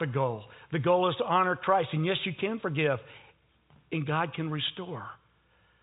the goal. The goal is to honor Christ. And yes, you can forgive, and God can restore.